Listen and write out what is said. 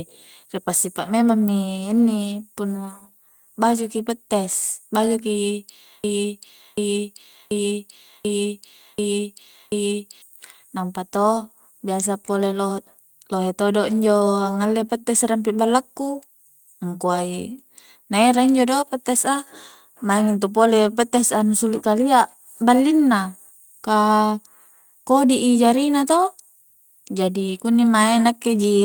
ri pa'sipa memang mi inni punna a'baju ki pettes, punna baju ki nampa to biasa pole lo-lohe todo injo a'ngalle pettes rampi balla ku angkuai na erai injo do pettes a maing intu pole pettes a nu suli kalia ballinna ka kodi i jari na to jadi kunni mae nakke ji